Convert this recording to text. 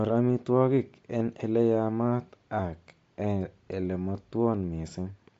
amitwogik en ele yamat ak ele motwon missing